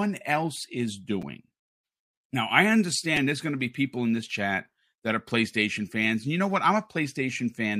else is doing. Now, I understand there's going to be people in this chat that are PlayStation fans. And you know what? I'm a PlayStation fan